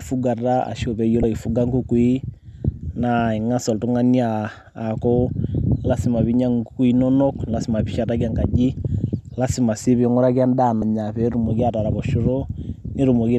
enkifugata ashu pee eyiolou aifuga nkukui, naa kengas oltungani aaku, lasima pee inyiangu inkuki inonok, lasima pee ishetaki enkaji. lasima sii pee inguraki edaa nanya pee etumoki aataraposhoto. netumoki